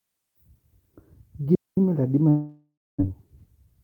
Gin imel adi ni.